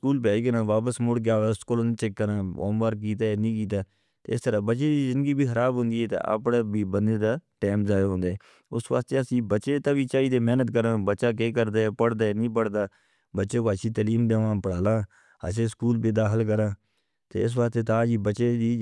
سکول بھی آگے نا واپس موڑ گیا ہے سکولوں نے چیک کرنا ہے ہومورک کیتے ہیں نہیں کیتے ہیں تے اس طرح بچی زندگی بھی خراب ہونی ہے تے آپڑے بھی بندے دا ٹائم ضائع ہوندے۔ اس واسطے آسی بچے تا بھی چاہید ہیں محنت کرنا ہے۔ بچہ کہہ کر دے پڑھ دے نہیں پڑھ دے۔ بچے کو اچھی تعلیم دوں پڑھا لائیں آسی سکول بھی داخل کرائیں تے اس واسطے تا جی بچے جی